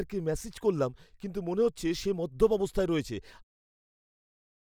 message করলাম কিন্তু মনে হচ্ছে সে মদ্যপ অবস্থায় রয়েছে আর এই সময়ে অন্য কোনও ক্যাবও